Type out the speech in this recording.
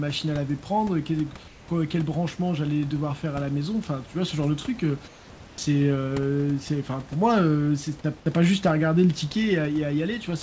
machine à laver prendre, quel, quoi- quel branchement j'allais devoir faire à la maison. Enfin, tu vois, ce genre de truc. euh, c'est, euh, c'est, enfin, pour moi, euh, c'est- t'as t'as pas juste à regarder le ticket et à, et à y aller, tu vois, c'est